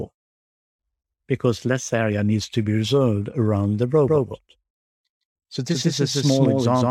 because less area needs to be reserved around the robot. So, this is a small example